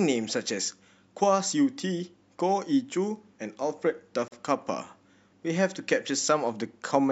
names such as Kwa Siew Tee Goh Ee Choo and Alfred Duff Cooper we have to capture some of the common